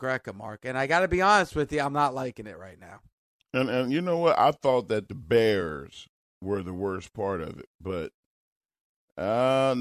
LaGreca, Mark, and I got to be honest with you, I'm not liking it right now. And and you know what? I thought that the Bears were the worst part of it, but uh